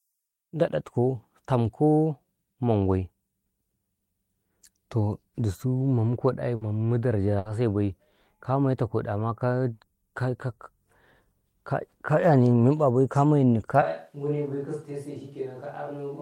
﻿Ndeɗa tikaw tanko mangwai toh dusu mamu koɗayi mamu mu darajakase bai ka maita kodama kaƙyani meƃabai ka maini ka ngune bai ka zitese shikenan ka ƙyarnau gwam